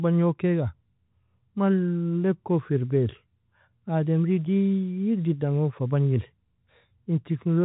bagnokaiga, malle kon fa irbair, ademri digididan gon fa bagnil, in teknologia